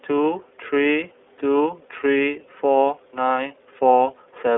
two three two three four nine four seven